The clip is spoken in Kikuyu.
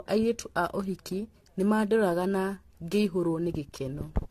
airĩtu a ũhiki nĩmandoraga na ngĩihũrwo nĩ gĩkeno.